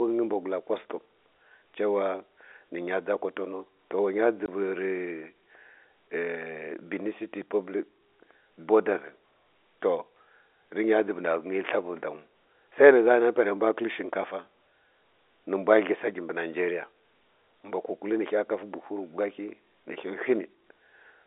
ghə nyi ghə təni mbudula customs ce wa ni gha nya dʒa kwatano nto wa nyi dʒivu tə benin city republic to rə nya dzivu na ghə nyi hə vi ndwangiw sai gha nani panə mbw kəl fu shinkafa ni mbw dləyi sagə mbə nigeria mbw kukul ni ghə kaf buhu rə wili gha ni ghə whi whi nə